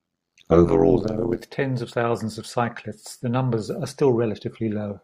Overall, though, with tens of thousands of cyclists, the numbers are still relatively low.